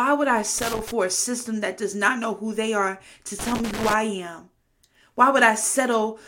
would I settle for a system that does not know who they are to tell me who I am? Why would I settle